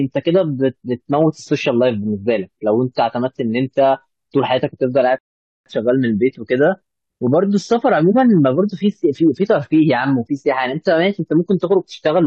انت كده بت- بتموت السوشيال لايف بالنسبه لك لو انت اعتمدت ان انت طول حياتك هتفضل قاعد شغال من البيت وكده وبرضه السفر عموما ما برضه في في في ترفيه يا عم وفي سياحه يعني انت ماشي انت ممكن تخرج تشتغل